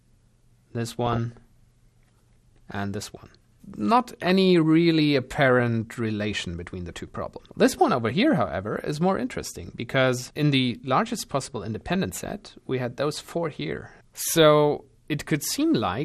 this one, and this one not any really apparent relation between the two problems. This one over here, however, is more interesting because in the largest possible independent set, we had those four here. So it could seem like